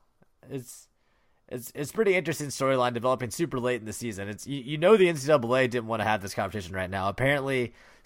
it's it's it's pretty interesting storyline developing super late in the season. It's you, you know the NCAA didn't want to have this competition right now. Apparently,